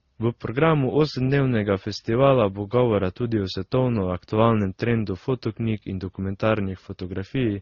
V programu osemdnevnega festivala bo govora tudi o svetovno aktualnem trendu fotoknjig in dokumentarni fotografiji,